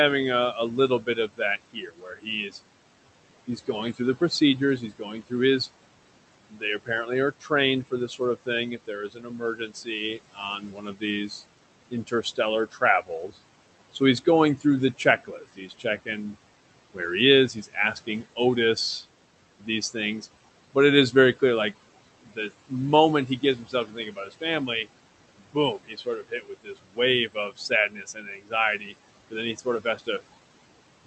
having a, a little bit of that here where he is He's going through the procedures, he's going through his they apparently are trained for this sort of thing if there is an emergency on one of these interstellar travels. So he's going through the checklist. He's checking where he is, he's asking Otis these things, but it is very clear like the moment he gives himself to think about his family, boom, he's sort of hit with this wave of sadness and anxiety, but then he sort of has to he's got to